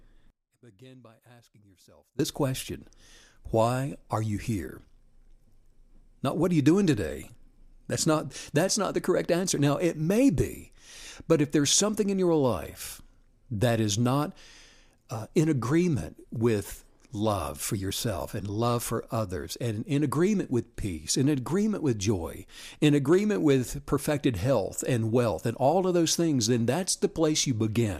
Begin by asking yourself this question Why are you here? Not what are you doing today? That's not, that's not the correct answer. Now, it may be, but if there's something in your life that is not uh, in agreement with love for yourself and love for others and in agreement with peace in agreement with joy in agreement with perfected health and wealth and all of those things then that's the place you begin